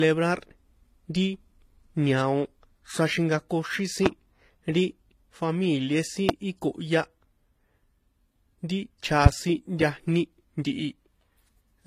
celebrar ti ñao xraxinkakoxín sin ri familia sin í kohya ri chjasintajni ntihi